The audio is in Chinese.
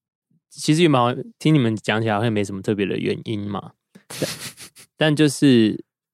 其实也蛮听你们讲起来，会没什么特别的原因嘛。但 就是